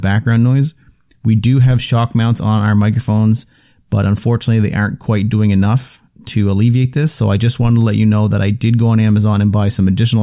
background noise. We do have shock mounts on our microphones, but unfortunately they aren't quite doing enough to alleviate this. So I just wanted to let you know that I did go on Amazon and buy some additional